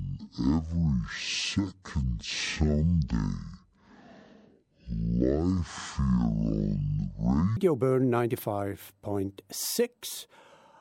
every second Sunday live here on Radio Bern 95.6,